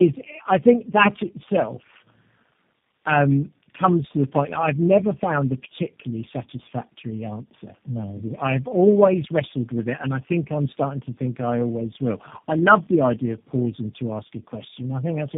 is, I think that itself um, comes to the point I've never found a particularly satisfactory answer. No. I have always wrestled with it and I think I'm starting to think I always will. I love the idea of pausing to ask a question. I think that's a